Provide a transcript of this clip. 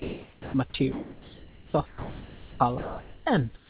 with materials, surface, color and